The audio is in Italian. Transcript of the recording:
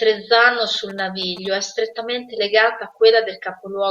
Trezzano sul Naviglio è strettamente legata a quella del capoluogo